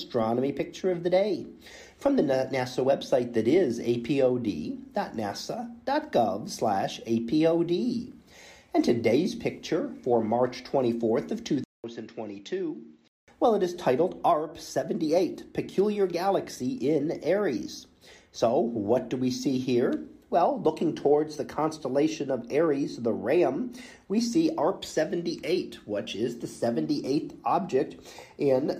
astronomy picture of the day from the NASA website that is apod.nasa.gov/apod. And today's picture for March 24th of 2022, well it is titled ARP 78 Peculiar Galaxy in Aries. So, what do we see here? Well, looking towards the constellation of Aries, the Ram, we see ARP 78, which is the 78th object in